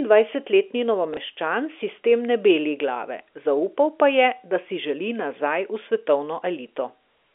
Šestindvajsetletni Novomeščan si s tem ne beli glave, zaupal pa je, da si želi nazaj v svetovno elito.